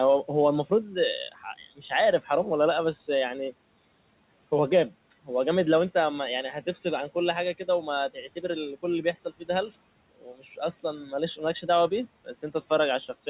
هو هو المفروض ح- مش عارف حرام ولا لا بس يعني هو جامد هو جامد لو انت ما- يعني هتفصل عن كل حاجه كده وما تعتبر ال- كل اللي بيحصل فيه ده هلس ومش اصلا مالكش مالكش دعوه بيه بس انت تتفرج على الشخصيه